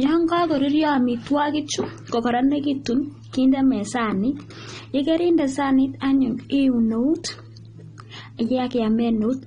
Yoon kokoruryo amitwokichu kokoronekitu kindesanit, yekerinde saniit anyun iun eut inyon iamen eut